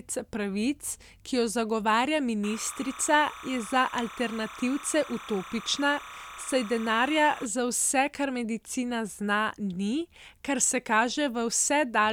pravic, ki jo zagovarja ministrica, je za alternativce utopična, saj denarja za vse, kar medicina zna, ni, kar se kaže v vse